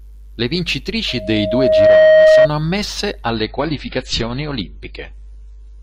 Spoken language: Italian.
Le vincitrici dei due gironi sono ammesse alle qualificazioni olimpiche.